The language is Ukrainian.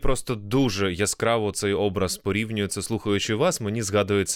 просто дуже яскраво цей образ порівнюється, слухаючи вас. Мені згадується